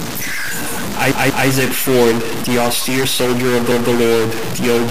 Isaac Ford, the austere soldier of the Lord, the old